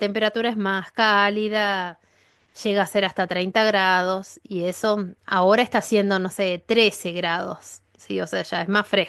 temperatura es más cálida. Llega a ser hasta 30 grados y eso ahora está haciendo, no sé, 13 grados. Sí, o sea, ya es más